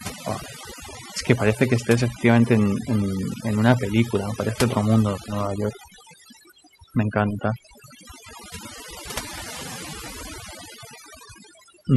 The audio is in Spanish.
Buah, es que parece que estés efectivamente en, en, en una película. Parece otro mundo Nueva York. Me encanta.